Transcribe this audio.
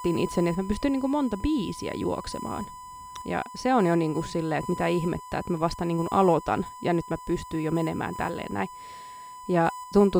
itseni, että mä pystyn niin kuin monta biisiä juoksemaan. Ja se on jo niin kuin silleen, että mitä ihmettä, että mä vasta niin kuin aloitan ja nyt mä pystyn jo menemään tälleen näin ja tuntui